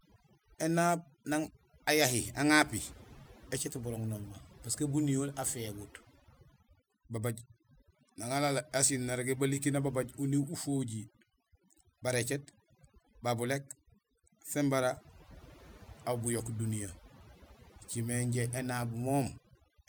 énaab nang ayahi; aŋapi; écéét burong noma parce que buniwol afégut. Babaaj; nang alaal asiil narégé balikiib nababaaj uniiw ufojiir: bara écéét, ba buléék sin bara aw buyok duniyee. Ēcimé injé énaab moom;